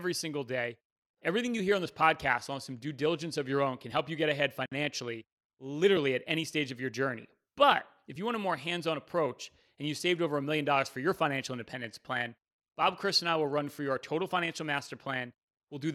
single day. Everything you hear on this podcast, with some due diligence of your own, can help you get ahead financially, literally at any stage of your journey. But if you want a more hands on approach and you saved over a million dollars for your financial independence plan, Bob, Chris, and I will run for your total financial master plan. We'll do